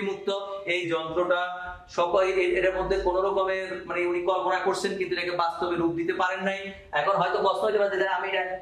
মুক্ত এই যন্ত্রটা সকল এটার মধ্যে কোন রকমের মানে উনি কল্পনা করছেন কিন্তু এটাকে বাস্তবে রূপ দিতে পারেন নাই এখন হয়তো প্রশ্ন হতে পারে আমি এটা